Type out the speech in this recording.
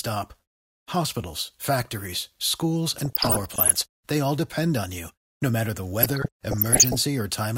stop. Hospitals, factories, schools, and power plants, they all depend on you. No matter the weather, emergency, or time